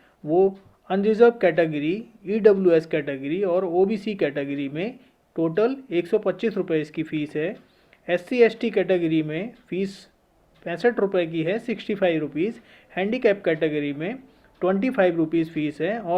वो unreserved category E W S category और O B C category में total एक सौ पच्चीस रुपये इसकी फ़ीस है S C S T category में फ़ीस पैंसठ रुपये की है sixty five rupees cap category में ट्वेंटी फाइव रुपीज़ फ़ीस है